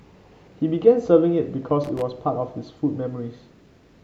he began serving it because it was part of his food memories